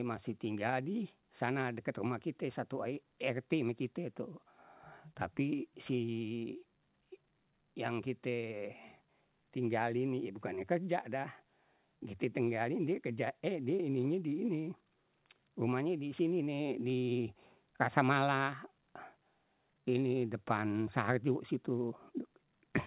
masih tinggal di sana deket rumah kite satu rt ma kie tu, tapi si yang kite tinggalin ni ya bukannya kerja dah, kite tinggalin die kerjae ini nye di ini rumahnye disini nih di rasamala ini depan saharjo situ,